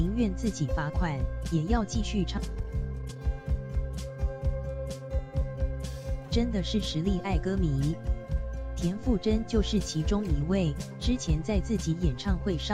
宁愿自己罚款也要继续唱真的是实力爱歌迷。田馥甄就是其中一位，之前在自己演唱会上，